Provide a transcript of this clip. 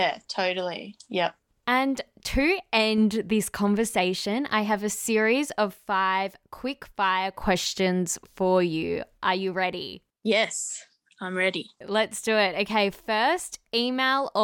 Yeah, totally. Yep. And to end this conversation, I have a series of five quick fire questions for you. Are you ready? Yes. I'm ready. Let's do it. Okay, first, email or